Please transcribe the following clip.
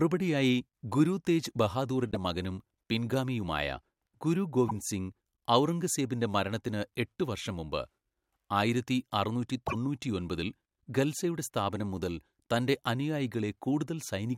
മറുപടിയായി, ഗുരു തേജ് ബഹാദൂറിന്റെ മകനും പിൻഗാമിയുമായ ഗുരു ഗോവിന്ദ് സിംഗ്, ഔറംഗസേബിന്റെ മരണത്തിന് എട്ട് വർഷം മുമ്പ്, ആയിരത്തിഅറുന്നൂറ്റിതൊണ്ണൂറ്റിഒൻപതിൽ ഖൽസയുടെ സ്ഥാപനം മുതൽ തന്റെ അനുയായികളെ കൂടുതൽ